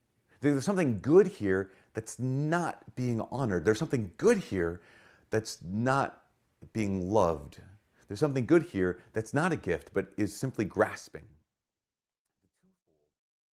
There's something good here that's not being honored. There's something good here that's not being loved. There's something good here that's not a gift, but is simply grasping. The twofold